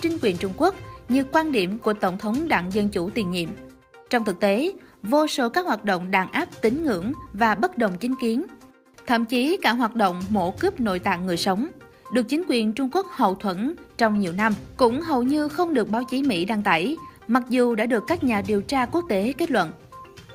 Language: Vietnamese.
chính quyền Trung Quốc như quan điểm của Tổng thống đảng Dân Chủ tiền nhiệm. Trong thực tế, vô số các hoạt động đàn áp tín ngưỡng và bất đồng chính kiến, thậm chí cả hoạt động mổ cướp nội tạng người sống, được chính quyền Trung Quốc hậu thuẫn trong nhiều năm, cũng hầu như không được báo chí Mỹ đăng tải mặc dù đã được các nhà điều tra quốc tế kết luận.